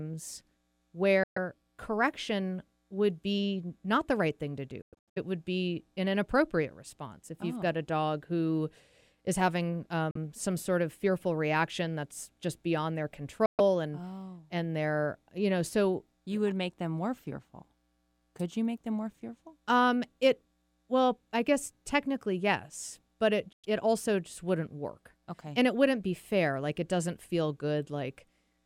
times where correction would be not the right thing to do. It would be an inappropriate response. If you've oh. got a dog who is having um, some sort of fearful reaction that's just beyond their control and oh. and their you know so you would make them more fearful. Could you make them more fearful? Um, it well, I guess technically yes, but it it also just wouldn't work. Okay. And it wouldn't be fair. Like it doesn't feel good. Like